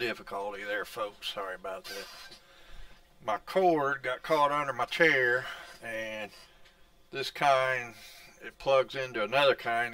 difficulty there, folks. Sorry about that. My cord got caught under my chair, and this kind it plugs into another kind